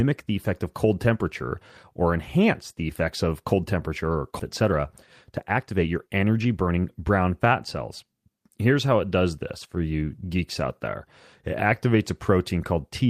mimic the effect of cold temperature or enhance the effects of cold temperature or cold etc., to activate your energy burning brown fat cells. Here's how it does this for you geeks out there it activates a protein called